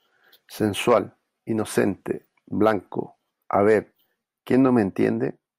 sensual , inocente , blanco . a ver , que no me entiende .